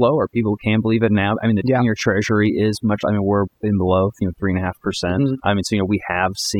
lower. People can believe it now. I mean, the ten-year Treasury is much. I mean, we're in below, you know, three and a half percent. Mm-hmm. I mean, so you know, we have